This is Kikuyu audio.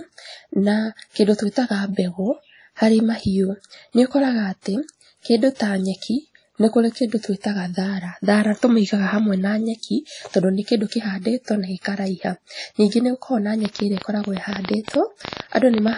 na, kĩndũ twĩtaga mbegũ, harĩ mahiũ, nĩũkoraga atĩ, kĩndũ ta nyeki, nĩkũrĩ kĩndũ twĩtaga thara, thara tũmĩigaga hamwe na nyeki tondũ nĩ kĩndũ kĩhandĩtwo, na gĩkaraiha, ningĩ nĩgũkoragwo na nyeki ĩrĩa ĩkoragwo ĩhandĩtwo, andũ